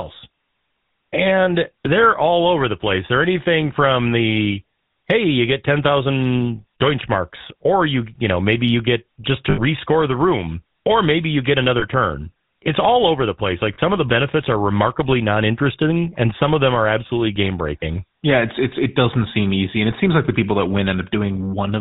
else and they're all over the place. They're anything from the hey, you get ten thousand Deutschmarks, or you you know maybe you get just to rescore the room, or maybe you get another turn. It's all over the place. Like some of the benefits are remarkably non-interesting, and some of them are absolutely game-breaking. Yeah, it's it's it doesn't seem easy, and it seems like the people that win end up doing one of